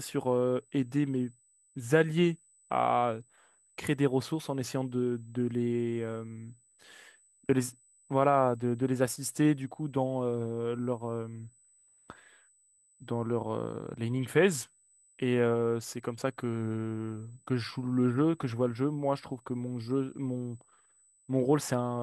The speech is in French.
sur euh, aider mes alliés à créer des ressources en essayant de, de les, euh, de les- voilà, de, de les assister du coup dans euh, leur, euh, dans leur euh, laning phase. Et euh, c'est comme ça que, que je joue le jeu, que je vois le jeu. Moi, je trouve que mon jeu, mon, mon rôle, c'est un